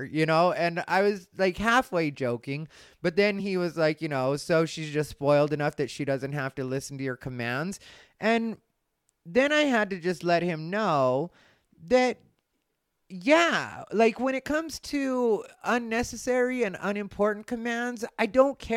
you know." And I was like halfway joking, but then he was like, "You know, so she's just spoiled enough that she doesn't have to listen to your commands." And then I had to just let him know that yeah, like when it comes to unnecessary and unimportant commands, I don't care